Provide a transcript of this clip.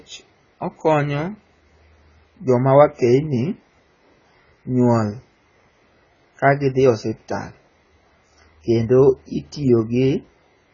okonyo joma wakeyni nyuol ka gidhi osiptal. Kendo itiyo gi